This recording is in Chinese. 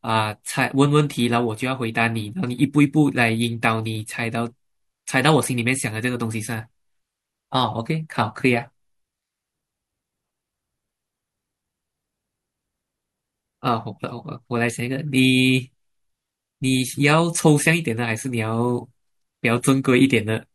啊、猜问问题，然后我就要回答你，然后你一步一步来引导你猜到猜到我心里面想的这个东西上。哦，OK，好，可以啊。啊、我我我我来想一个，你你要抽象一点的，还是你要比较正规一点的？